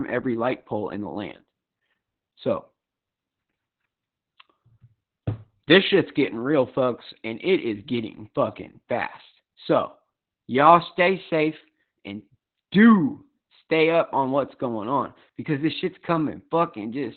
every light pole in the land. So this shit's getting real, folks, and it is getting fucking fast. So y'all stay safe and do stay up on what's going on because this shit's coming fucking just